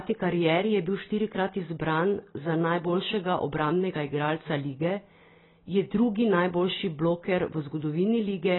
karieri je bil štirikrat izbran za najboljšega obrambnega igralca lige, je drugi najboljši bloker v zgodovini lige